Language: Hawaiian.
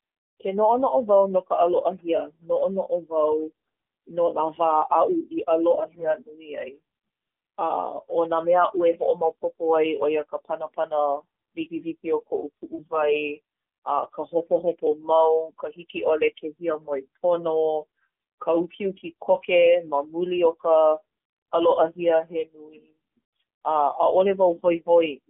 Ke noʻonoʻo wau no ka ʻaloʻahia, noʻonoʻo wau no nā wā aʻu i ʻaloʻahia nui ai. A, ʻo nā mea aʻu e hoʻomaopopo ai ʻo ia hoʻi ka panapana wikiwiki o koʻu puʻuwai, ka hopohopo mau, ka hiki ʻole ke hiamoe pono, ka ukiuki koke ma muli o ka ʻaloʻahia he nui. A, ʻaʻole wau hoihoi